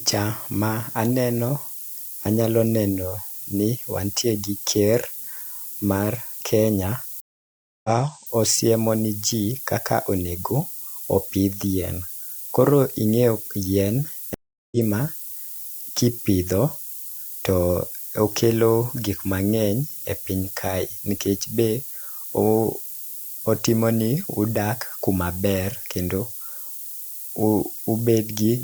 picha ma aneno, anyalo neno ni wantie gi ker mar Kenya. Ka osiemo na jii kaka onego opidh yien. Koro ing'eyo yien gima kipidho to okelo gik mang'eny e piny kae nikech be otimo ni udak kuma ber kendo u ubed gi